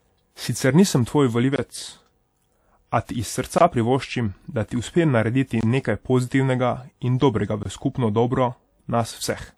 Sicer nisem tvoj volivec, a ti iz srca privoščim, da ti uspe narediti nekaj pozitivnega in dobrega v skupno dobro nas vseh!